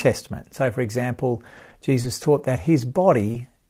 Testament. So, for example, Jesus taught that his body